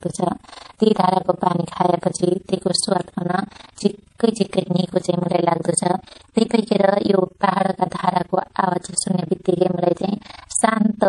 छ । त्यइ धाराको पानि खायापछि त्यइको स्वाद पन झिक्कै झिक्कै निको पन मुलाई लाग्दो छ । त्यइ भैखेर यो पाहाणका धाराको आवाज सुन्या बित्तीकै कुलाई चाइ शान्त